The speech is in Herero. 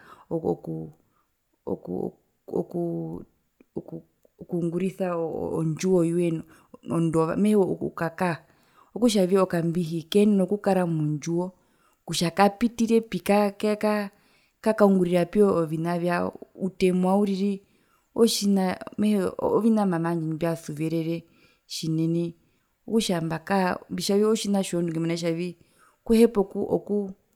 oku oku oku okungurisa ondjiwo yoye navi mehee ondova mehee okukakaa okutjavi okambihi keenena okukara mondjiwo kutja kapitirepi kaa kaka ka ka kakaungurirapi ovina vyao utemwa uriri otjina mama wandje mbia suverere tjinene okutja mbakaa mbitjavii otjina tjozondunge mena tjavii kohepa oku